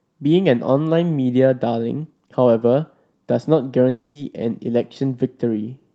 being an online media darling however does not guarantee an election victory